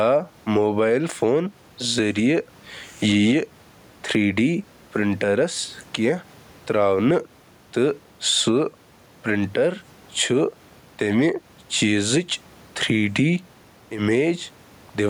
پیٹھ مواد تہہ بنٲوِتھ اشیاء بناوان۔ یہٕ عمل چُھ یتھ کٔنۍ کٲم کران: ڈیزائن، سِلایِس کْریو تْہ پرنٹ کْریو